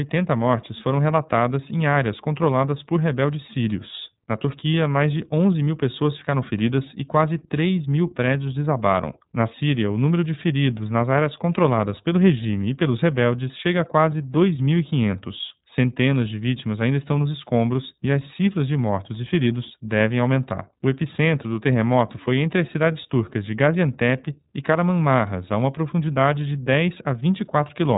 mortes foram relatadas em áreas controladas por rebeldes sírios. Na Turquia, mais de 11 mil pessoas ficaram feridas e quase 3 mil prédios desabaram. Na Síria, o número de feridos nas áreas controladas pelo regime e pelos rebeldes chega a quase 2.500. Centenas de vítimas ainda estão nos escombros e as cifras de mortos e feridos devem aumentar. O epicentro do terremoto foi entre as cidades turcas de Gaziantep e Caramanmarras, a uma profundidade de 10 a 24